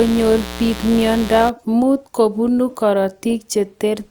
konyor piik miondop muut kobunuu korotik